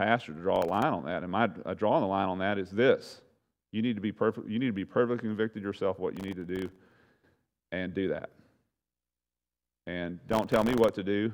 pastor to draw a line on that. And my uh, drawing the line on that is this. You need to be perfect. You need to be perfectly convicted yourself what you need to do and do that. And don't tell me what to do